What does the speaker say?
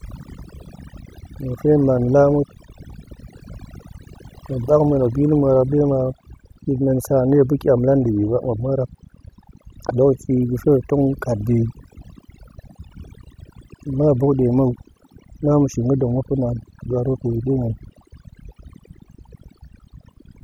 niefe man la ma̱p, ma̱p bak men ma̱p yil marap dema yit men saan deman ma̱p ba̱ tiam la debi ba ma̱p marap lokaci ga̱fe ma̱p tong kat bi ama ma̱p buk de mou ama ma̱ shin ga̱ dong ma̱pa̱ naan ga̱ duar ma̱p pe ga̱ demen,